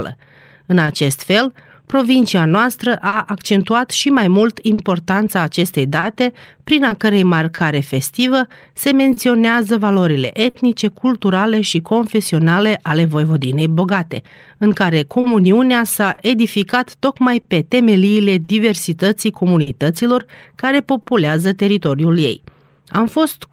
În acest fel, provincia noastră a accentuat și mai mult importanța acestei date, prin a cărei marcare festivă se menționează valorile etnice, culturale și confesionale ale Voivodinei Bogate, în care comuniunea s-a edificat tocmai pe temeliile diversității comunităților care populează teritoriul ei. Am fost